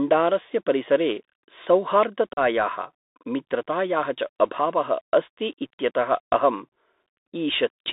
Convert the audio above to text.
भण्डारस्य परिसरे सौहार्दतायाः, मित्रतायाः च अभावः अस्ति इत्यतः अहम् ईषत्